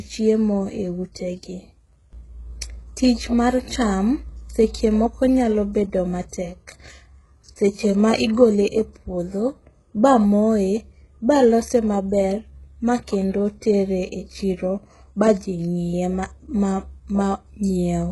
chiemo e utegi. Tich mar cham sechemoko nyalo bedo matek, seche ma igole e puodho bamoye, balose maber makendo tere e chiro majii ng'iye mang'ieu.